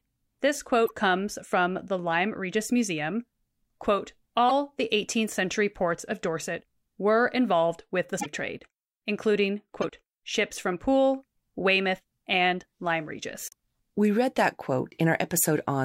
This quote comes from the Lyme Regis Museum. Quote, all the 18th century ports of Dorset were involved with the trade, including, quote, ships from Poole, Weymouth, and Lyme Regis. We read that quote in our episode